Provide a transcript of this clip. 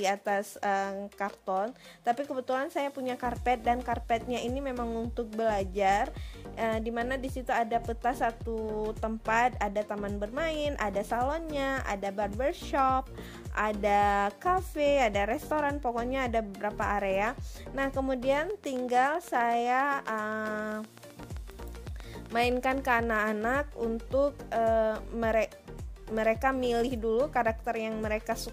atas uh, karton. Tapi kebetulan saya punya karpet dan karpetnya ini memang untuk belajar. Uh, eh, dimana di situ ada peta satu tempat, ada taman bermain, ada salonnya, ada barbershop, ada cafe, ada restoran, pokoknya ada beberapa area. Nah, kemudian tinggal saya uh, mainkan ke anak-anak untuk uh, eh, mereka mereka milih dulu karakter yang mereka